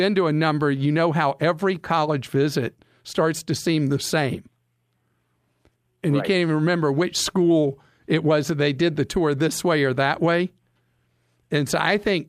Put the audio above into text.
been to a number, you know how every college visit starts to seem the same. And right. you can't even remember which school it was that they did the tour this way or that way. And so I think